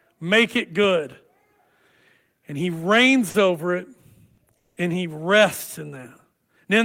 Make it good. And he reigns over it and he rests in that. Now, in